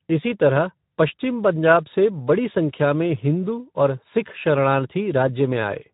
इसी तरह, पश्चिम पंजाब से बड़ी संख्या में हिंदू और सिख शरणार्थी राज्य में आए।